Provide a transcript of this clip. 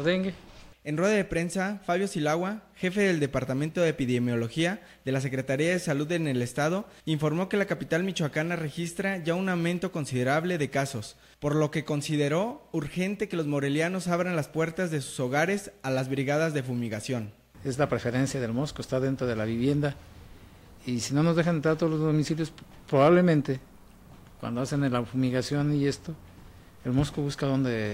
dengue. En rueda de prensa, Fabio Silagua, jefe del Departamento de Epidemiología de la Secretaría de Salud en el Estado, informó que la capital michoacana registra ya un aumento considerable de casos, por lo que consideró urgente que los morelianos abran las puertas de sus hogares a las brigadas de fumigación. Es la preferencia del mosco, está dentro de la vivienda y si no nos dejan entrar a todos los domicilios, probablemente cuando hacen la fumigación y esto, el mosco busca dónde